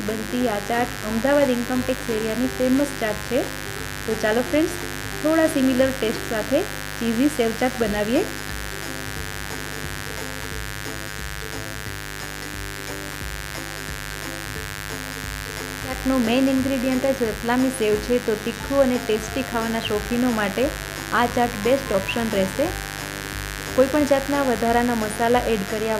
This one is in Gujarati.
બનતી આ ચાટ અમદાવાદ ઇન્કમટેક્સ એરિયાની ફેમસ ચાટ છે તો ચાલો ફ્રેન્ડ્સ થોડા સિમિલર ટેસ્ટ સાથે ચીઝી સેવ ચાટ બનાવીએ ચાટનું મેઇન ઇન્ગ્રેડિયન્ટ જ રતલામી સેવ છે તો તીખું અને ટેસ્ટી ખાવાના શોખીનો માટે આ ચાટ બેસ્ટ ઓપ્શન રહેશે કોઈપણ જાતના વધારાના મસાલા એડ કર્યા